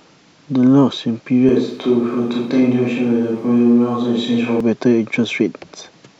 the locks in periods refers to duration where A borrower is bound to A bank in exchange for better interest rates